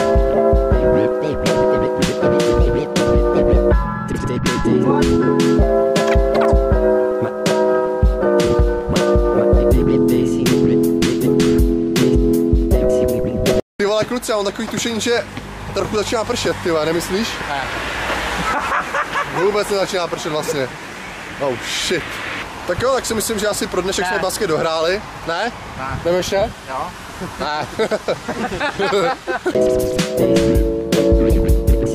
ulici a mám takový tušení, že trochu začíná pršet, ty nemyslíš? Ne. Vůbec nezačíná pršet vlastně. Oh shit. Tak jo, tak si myslím, že asi pro dnešek ne. jsme basket dohráli. Ne? Ne. Jdeme ještě? Jo.